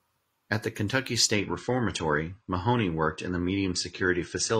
At the Kentucky State Reformatory, Mahoney worked in the medium-security facility